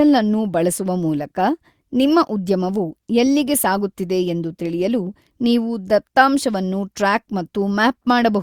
ಅನ್ನು ಬಳಸುವ ಮೂಲಕ, ನಿಮ್ಮ ಉದ್ಯಮವು ಎಲ್ಲಿಗೆ ಸಾಗುತ್ತಿದೆ ಎಂದು ತಿಳಿಯಲು ನೀವು ದತ್ತಾಂಶವನ್ನು ಟ್ರ್ಯಾಕ್ ಮತ್ತು ಮ್ಯಾಪ್ ಮಾಡಬಹುದು.